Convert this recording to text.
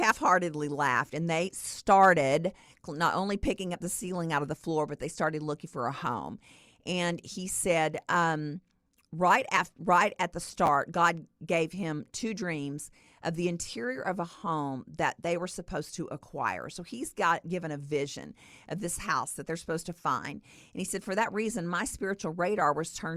half heartedly laughed, and they started not only picking up the ceiling out of the floor, but they started looking for a home. And he said, um, right, af- right at the start, God gave him two dreams of the interior of a home that they were supposed to acquire. So he's got given a vision of this house that they're supposed to find. And he said, For that reason, my spiritual radar was turned